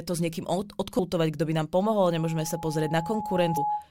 to s niekým od, odkonzultovať, kto by nám pomohol, nemôžeme sa pozrieť na konkurenciu,